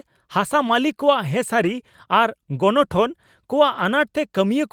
ᱦᱟᱥᱟ ᱢᱟᱹᱞᱤᱠ ᱠᱚᱣᱟᱜ ᱦᱮᱸᱥᱟᱹᱨᱤ ᱟᱨ ᱜᱚᱱᱚᱴᱷᱚᱱ ᱠᱚᱣᱟᱜ ᱟᱱᱟᱴ ᱛᱮ ᱠᱟᱹᱢᱤᱭᱟᱹ